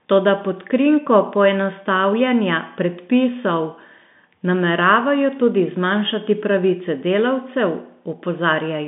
Toda pod krinko poenostavljanja predpisov nameravajo tudi zmanjšati pravice delavcev, opozarjajo.